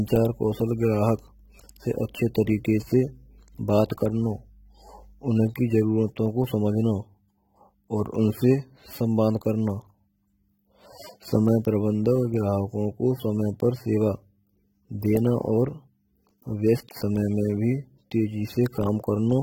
Sanchaar kaushal graahak se ache tareeke se baat karno. Unhen ki jarooraton ko smajhna aur unse samvaand krno. Samay prabhandhak grahko ko smay pr seva dena aur vyast smay mai bhi teji se kaam krno.